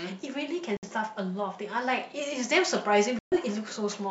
it really can stuff a lot of thing unlike if if then surprising it looks so small